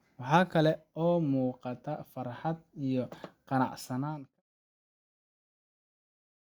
Waxa kale oo muuqata farxad iyo qanacsanaan ka muuqata wejigeeda, taas oo